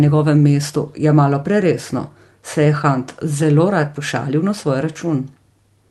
njegovem mestu jemalo preresno, se je Hunt zelo rad pošalil na svoj račun.